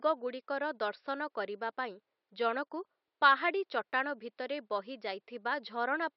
ଲିଙ୍ଗଗୁଡ଼ିକର ଦର୍ଶନ କରିବା ପାଇଁ ଜଣକୁ ପାହାଡ଼ି ଚଟାଣ ଭିତରେ ବହିଯାଇଥିବା ଝରଣା